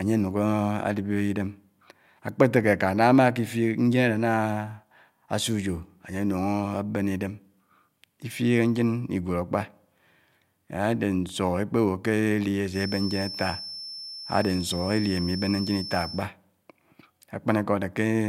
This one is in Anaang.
ányè ánuk álipè idèm ákpèlèkè áká na ámá kè fik njèn ádè áná siò uyò ányè ánuk o bènè idèm ifikkè njèn igwòd ákpá. Ádè nsuk ákpèbò kè èli ásè bèn njèn átá ádè nsuk èli ámi ibènnè njèn ità ákpá. Ákpánikò ádè kè